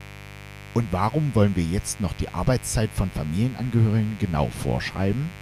Und warum wollen wir jetzt noch die Arbeitszeit von Familienangehörigen genau vorschreiben?